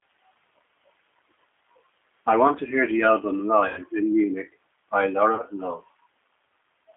I want to hear the album Live In Munich by Laura Love.